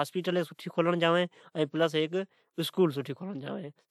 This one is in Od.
اسپتال کھولڑ چاوین چھے۔